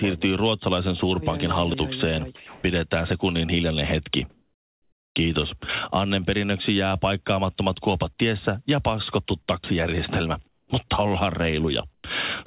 siirtyy ruotsalaisen suurpankin hallitukseen. Pidetään sekunnin hiljainen hetki. Kiitos. Annen perinnöksi jää paikkaamattomat kuopat tiessä ja paskottu taksijärjestelmä. Mutta ollaan reiluja.